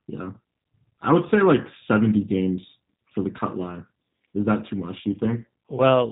yeah, I would say like 70 games for the cut line. Is that too much? Do you think? Well,